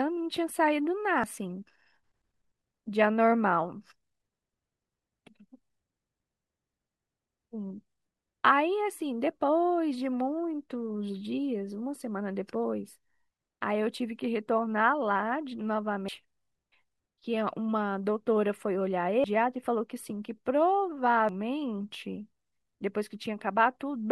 não tinha saído nada, assim, de anormal. Hum. Aí, assim, depois de muitos dias, uma semana depois, aí eu tive que retornar lá de- novamente, que a- uma doutora foi olhar ele, pediatra, e falou que sim, que provavelmente, depois que tinha acabado tudo, bem